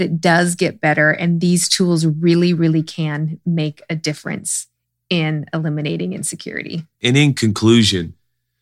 it does get better. And these tools really, really can make a difference in eliminating insecurity. And in conclusion,